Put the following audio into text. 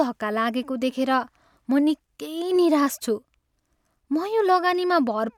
धक्का लागेको देखेर म निकै निराश छु। म यो लगानीमा भर